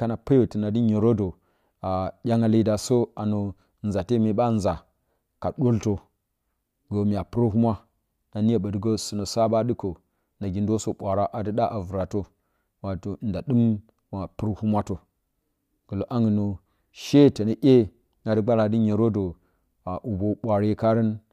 kana peyə tənadɨ nye rədə a ɗyangle dasə anə nzate mye ɓa nza ka ɓurtə gə mya purəhumwa naniyə bo gə sɨnə sa ɓa ɗɨka nagidəsa ɓwara adɨ ɗa a vratə nda dɨm kwa purəhumrat gələangnə she tənə iye nad gbala adɨ nyerədə kwa hubo bwoare karən